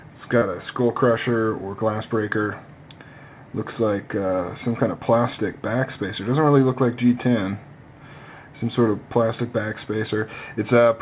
It's got a skull crusher or glass breaker. Looks like uh, some kind of plastic backspacer. Doesn't really look like G10. Some sort of plastic backspacer. It's uh,